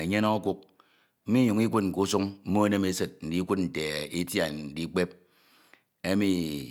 enyene ọkuk. Mmo nnyuñ ikied min ke usuñ, mmo